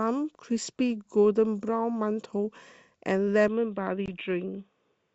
Dum Crispy Golden Brown Mantou and Lemon Barley Drink